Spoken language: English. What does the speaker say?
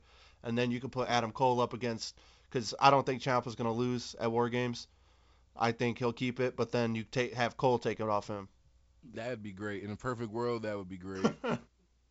and then you can put Adam Cole up against because I don't think is going to lose at War Games. I think he'll keep it, but then you take have Cole take it off him. That'd be great. In a perfect world, that would be great.